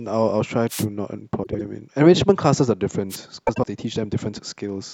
and I'll I'll try to not employ them in enrichment classes are different because it teach them different skills